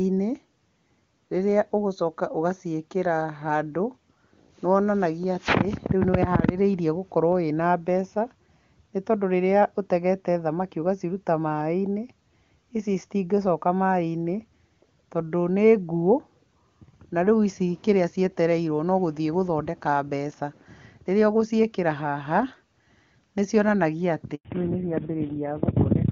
rĩrĩa ũgũcoka ũgũciĩkĩra handũ nĩ wonanagia atĩ nĩwĩharĩrĩirie gũkorwo wĩna mbeca nĩtondũ rĩrĩa ũtegete thamaki ĩgaciruta maĩ-inĩ, ici citingĩcoka maĩ-inĩ tondũ nĩ nguũ. Na rĩu ici kĩrĩa cietererwo no gũthiĩ gũthondeka mbeca. Rĩrĩa ũgũciĩkĩra haha nĩ cionanagia atĩ, rĩũ nĩ ciambĩrĩria gũthondeka